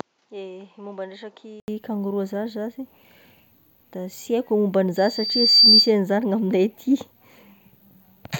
Ehe! momba ny resaky kangoroa zagny zash da sy aiko ny momba izagny, satria sy misy an'zany gn'amignay aty.